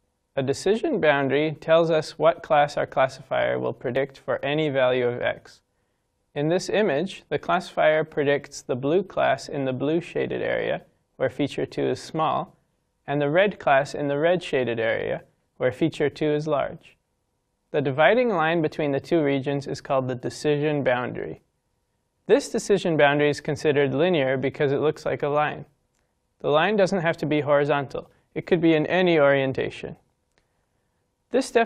A decision boundary tells us what class our classifier will predict for any value of x. In this image, the classifier predicts the blue class in the blue shaded area, where feature 2 is small, and the red class in the red shaded area, where feature 2 is large. The dividing line between the two regions is called the decision boundary. This decision boundary is considered linear because it looks like a line. The line doesn't have to be horizontal. It could be in any orientation. This